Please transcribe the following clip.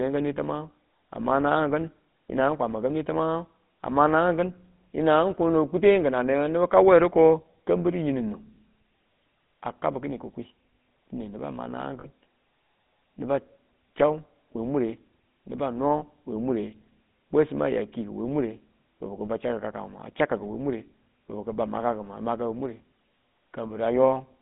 nwe tamange a ma naang kin yina n kwama ka nwe tamang kange a ma naang ki̱n yinangu kono kutengu kina newegu nibu ka weeru ko kambir yininu, a kambi kini kikwi dine niba ma naang ki̱n niba chau we mure, niba no we mure, bwesim a ya kiiki we wure, bibu ki bau chakku kakakam a chau we mure bibu ki bab makake a maka we mure kambira yo.